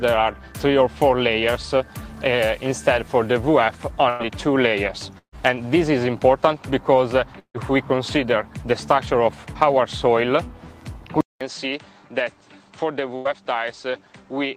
there are three or four layers uh, instead for the VF only two layers and this is important because uh, if we consider the structure of our soil we can see that for the VF tires uh, we will